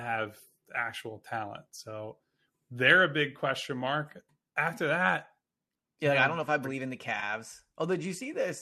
have actual talent. So they're a big question mark. After that, yeah, like, I don't um, know if I believe in the Cavs. Although, did you see this?